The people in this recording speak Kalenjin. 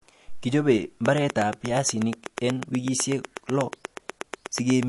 Kichobe mbaretab piasinik en wikisiek lo sikemin